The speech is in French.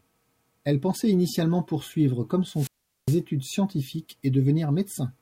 Elle pensait initialement poursuivre, comme son études scientifiques et devenir médecin.